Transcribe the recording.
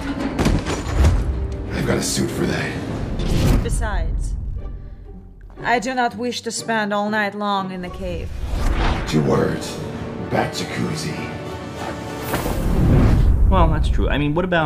I've got a suit for that. Besides, I do not wish to spend all night long in the cave. Two words. Bat jacuzzi. Well, that's true. I mean, what about